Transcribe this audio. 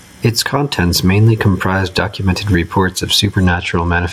Its contents mainly comprised documented reports of supernatural